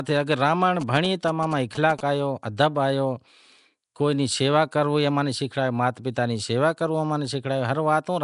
تے اگر رامائنڑ بھنڑی پسے اخلاق آیو، ادب آیو، کوئی شیوا کرنڑ رو امیں شیکھلایو مات پتا ری شیوا کرنڑ امیں شیکھایو ای واتیں